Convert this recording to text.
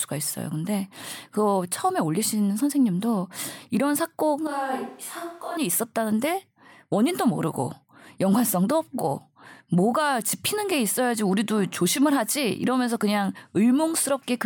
수가 있어요. 근데 그거 처음에 올리신 선생님도 이런 사건가 사건이 있었다는데 원인도 모르고 연관성도 없고 뭐가 짚히는 게 있어야지 우리도 조심을 하지 이러면서 그냥 의문스럽게 그